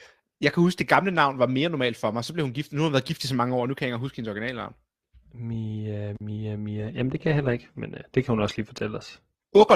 Jeg kan huske, det gamle navn var mere normalt for mig. Så blev hun gift. Nu har hun været gift i så mange år, og nu kan jeg ikke huske hendes originalnavn. Mia, Mia, Mia. Jamen, det kan jeg heller ikke, men uh, det kan hun også lige fortælle os. Ukkerlund.